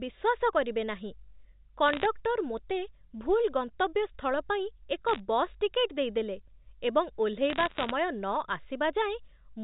ବିଶ୍ୱାସ କରିବେ ନାହିଁ! କଣ୍ଡକ୍ଟର ମୋତେ ଭୁଲ୍ ଗନ୍ତବ୍ୟ ସ୍ଥଳ ପାଇଁ ଏକ ବସ୍ ଟିକେଟ୍ ଦେଇଦେଲେ, ଏବଂ ଓହ୍ଲେଇବା ସମୟ ନ ଆସିବା ଯାଏଁ